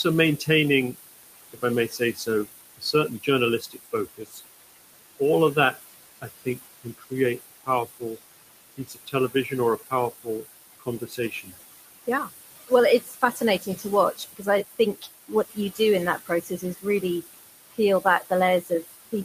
maintaining, if I may say so, a certain journalistic focus. All of that, I think, can create a powerful piece of television or a powerful conversation. Yeah. Well, it's fascinating to watch because I think what you do in that process is really peel back the layers of people